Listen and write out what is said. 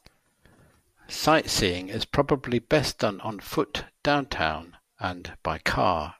Sightseeing is probably best done on foot downtown and by car